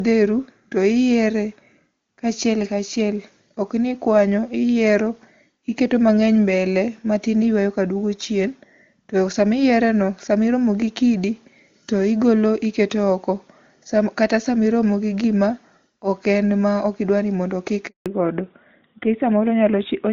odheru to iyere kachiel ka achiel. Ok ni kwanyo, iyiero, iketo mangény mbele, matin iywayo ka duogo chien, to sama iyere no, sama iromo gi kidi to igolo iketo oko. Kata sama iromo gi gima oken ma okidwa ni mondo okikre godo, nikech samoro onyalo